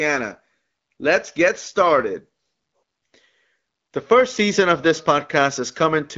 Louisiana. Let's get started. The first season of this podcast is coming to